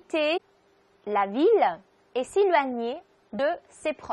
la ville et s'éloigne de ses